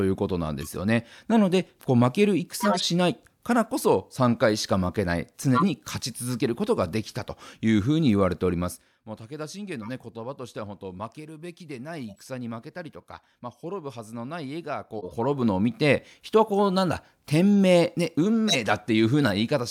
いうことなんですよね。なので、負ける戦をしない。からこそ3回しか負けない、常に勝ち続けることができたというふうに言われております。もう武田信玄のね、言葉としては本当、負けるべきでない戦に負けたりとか、まあ、滅ぶはずのない絵がこう、滅ぶのを見て、人はこう、なんだ、天命、ね、運命だっていうふうな言い方